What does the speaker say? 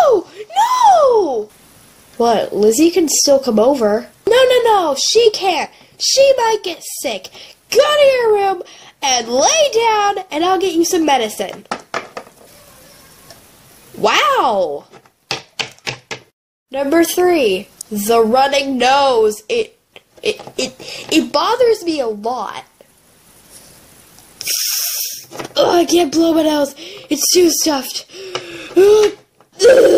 no, no! What, Lizzie can still come over? No, no, no, she can't. She might get sick. Go to your room and lay down and I'll get you some medicine. Wow! Number three, the running nose. It it it it bothers me a lot. Oh, I can't blow my nose. It's too stuffed.